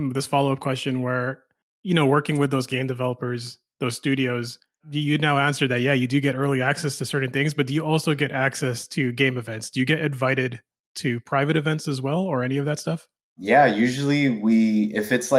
mm, this follow up question where, you know, working with those game developers, those studios, you now answer that, yeah, you do get early access to certain things, but do you also get access to game events? Do you get invited to private events as well or any of that stuff? Yeah, usually we, if it's